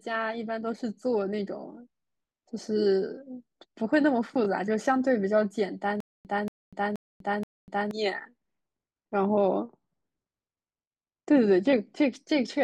家一般都是做那种，就是不会那么复杂，就相对比较简单面。然后，对对对，这个这个这个确